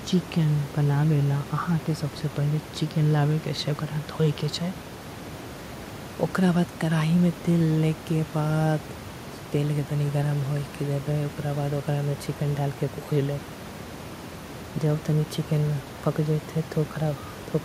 चीकन पनावे ना अहां के सबसे पड़े चीकन लावे के शेव करा। धोई के चाए उक्रा बाद कराही में दिल लेके बाद दिल के तनी। गरम होई की देबे उक्रा बाद उक्रा में चीकन ड़ल के पूजले। जब तनी चीकन पक जेते तो उक्रा बाद